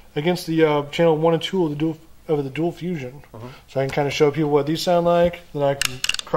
against the uh, channel 1 and 2 of the dual, of the dual fusion. Uh -huh. So I can kind of show people what these sound like, then I can